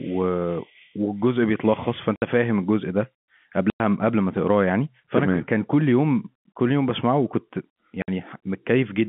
و... والجزء بيتلخص فانت فاهم الجزء ده قبلها قبل ما تقراه يعني فانا تمام. كان كل يوم كل يوم بسمعه وكنت يعني متكيف